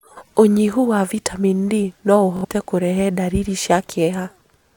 Ũnyihu wa Vitamin D no ũhote kũrehe ndariri cia kĩeha.